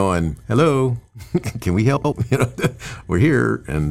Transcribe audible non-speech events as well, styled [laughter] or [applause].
going, "Hello, [laughs] can we help? [laughs] You know, we're here," and